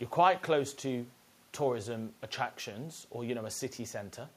you're quite close to tourism attractions or you know a city centre.